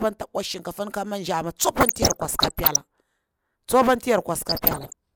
ta bwat shinkafa ka manja apan tiyar kwas ko pela, tso pan tiya kwas ka pela.